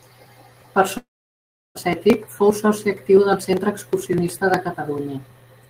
Personatge polifacètic, fou soci actiu del Centre Excursionista de Catalunya.